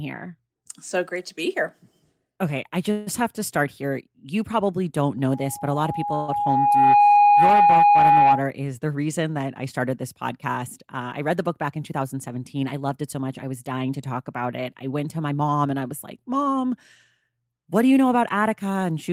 here. So great to be here okay, I just have to start here. You probably don't know this, but a lot of people home do. Your book, Blood in the Water, is the reason that I started this podcast. Uh, I read the book back in 2017. I loved it so much. I was dying to talk about it. I went to my mom and I was like, Mom, what do you know about Attica? And she